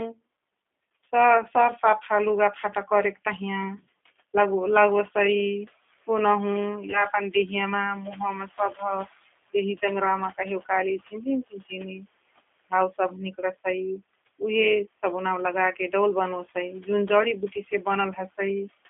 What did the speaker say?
सरसाफा लुगा फाता करके तहिया लगोसइ । कुनुहु यापन दहियामा, मुहावामा सबह । देहिया जङरावम कहियो काली झिन झिन घाउ सबह निकणसइ । उहे सबुनावा लगाके डौल बनोसइ जुन जणिबुटिसे बनल हसइ